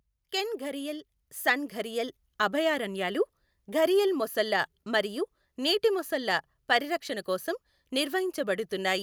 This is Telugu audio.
కెన్ ఘరియల్, సన్ ఘరియల్ అభయారణ్యాలు ఘరియల్ మొసళ్ళ మరియు నీటి మొసళ్ళ పరిరక్షణ కోసం నిర్వహించబడుతున్నాయి.